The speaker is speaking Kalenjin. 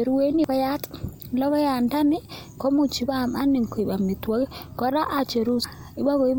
eng yu logoiyat logoiyandani komuch koek amitwogik kora acheru bo koeku